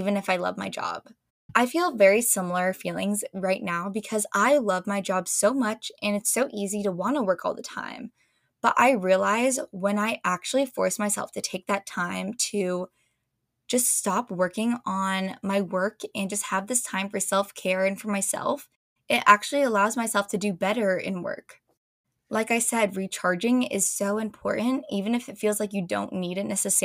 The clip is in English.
even if I love my job? I feel very similar feelings right now because I love my job so much and it's so easy to want to work all the time. But I realize when I actually force myself to take that time to just stop working on my work and just have this time for self care and for myself, it actually allows myself to do better in work like I said, recharging is so important, even if it feels like you don't need it